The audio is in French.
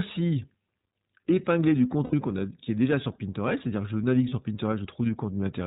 aussi épingler du contenu qu'on a, qui est déjà sur Pinterest, c'est-à-dire je navigue sur Pinterest, je trouve du contenu intéressant,